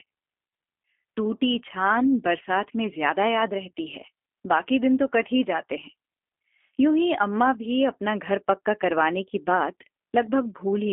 टूटी छान बरसात में ज्यादा याद रहती है बाकी दिन तो कट ही जाते हैं यूं ही अम्मा भी अपना घर पक्का करवाने की बात लगभग भूल ही